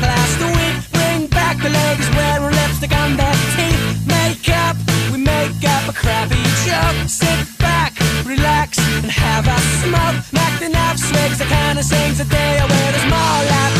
last week. Bring back the ladies wearing lipstick on their teeth. Makeup, we make up a crappy joke. Sit back, relax, and have a smoke. Like the nav swigs, the kind of things that they are